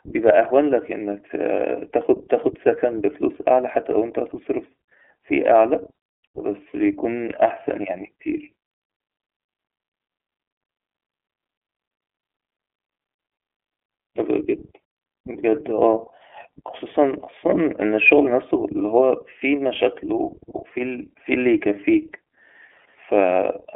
بيبقى أهون لك إنك آه، تاخد تاخد سكن بفلوس أعلى حتى لو أنت هتصرف فيه أعلى بس بيكون أحسن يعني كتير بجد بجد اه خصوصا خصوصا ان الشغل نفسه اللي هو فيه مشاكله وفيه ال- فيه اللي يكفيك فانا